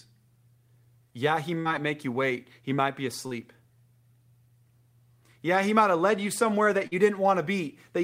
Yeah, he might make you wait, he might be asleep. Yeah, he might have led you somewhere that you didn't want to be, that